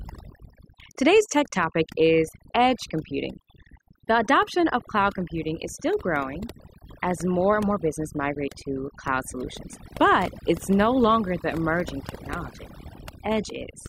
Today's tech topic is edge computing. The adoption of cloud computing is still growing as more and more business migrate to cloud solutions, but it's no longer the emerging technology. Edge is.